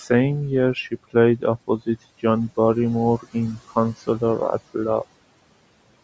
same year she played opposite John Barrymore in "Counsellor at Law".